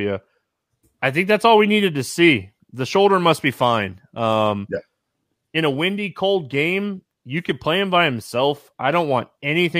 I think that's all we needed to see. The shoulder must be fine. Um, yeah. In a windy, cold game, you could play him by himself. I don't want anything